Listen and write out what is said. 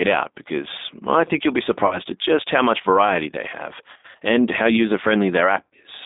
it out because I think you'll be surprised at just how much variety they have and how user friendly their app is.